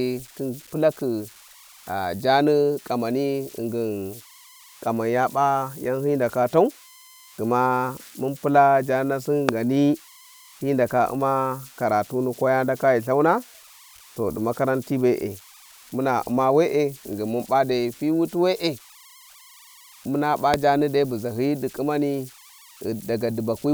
khin pulakhi-sh-jisni ngin kamen ja p's yan hi Kamani ghingin ndaka tau gma mun pula jaani nasi ghani bhi ndaka u`ma karatuna ko ya wuti ghi lthaung to di Makarantai be`e mun u`ma we`e ghingin mun p's dai fyi wuta we`e mun pa jaani, dai buzahyiyi di khingui ghi-daga dubakhi